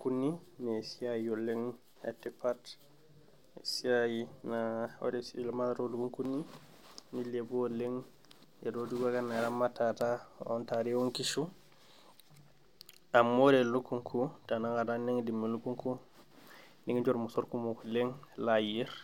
nesiai oleng etipat esiai naa ore sii eramatata olukunguni nilepa oleng etotiwuo ake enaa eramatata ontare onkishu amu ore elukungu tena kata nekindim elukungu nikincho irmosorr kumok oleng lilo ayierr